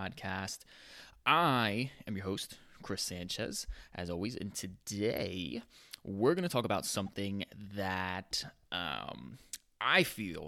Podcast. I am your host, Chris Sanchez, as always, and today we're going to talk about something that um, I feel